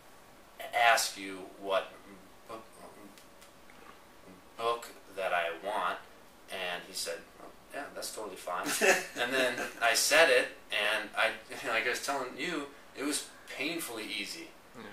ask you what book, book that I want." And he said, well, "Yeah, that's totally fine." and then I said it, and I like I was telling you, it was painfully easy, yeah.